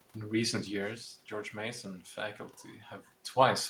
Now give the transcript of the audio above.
In recent years, George Mason faculty have twice